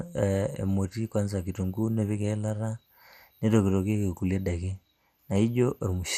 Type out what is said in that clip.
eh, emoti kwanza kitunguu nepiki eilata nitokitokieki kulie daiki naijo ormushele